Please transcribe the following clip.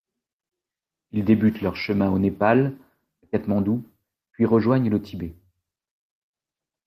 Ils débutent leur chemin au Népal, à Katmandou, puis rejoignent le Tibet.